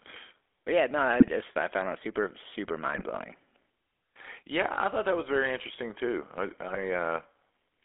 yeah, no, I just I found that super super mind blowing. Yeah, I thought that was very interesting too. I, I, uh,